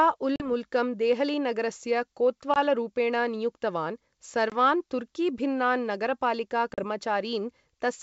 उल् मुल्कं देहलीनगरस्य कोत्वालरूपेण नियुक्तवान्, सर्वान् तुर्कीभिन्नान् नगरपालिका कर्मचारीन् तस्य